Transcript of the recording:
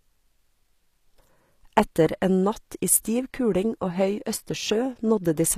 Etter en natt i stiv kuling og høy Østersjø nådde de